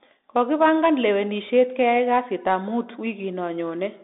Kokipangan lewenishet keyai kasta mut wikinonyone